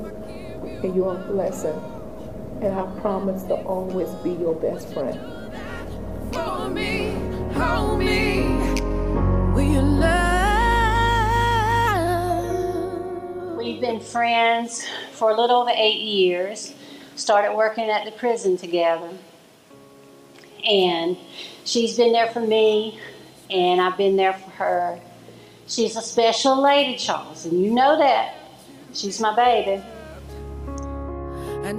and you are a blessing. And I promise to always be your best friend. me, hold me. Will you love? We've been friends for a little over eight years. Started working at the prison together. And she's been there for me, and I've been there for her. She's a special lady, Charles, and you know that. She's my baby. And